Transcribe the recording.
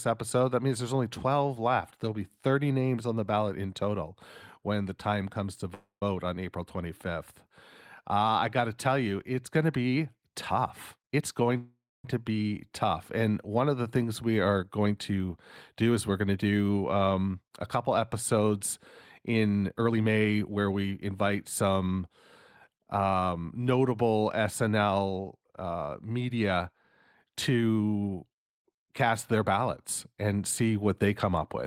episode. That means there's only 12 left. There'll be 30 names on the ballot in total when the time comes to vote on April 25th. Uh, I got to tell you, it's going to be tough. It's going to be tough. And one of the things we are going to do is we're going to do um, a couple episodes in early May where we invite some um, notable SNL uh, media to cast their ballots and see what they come up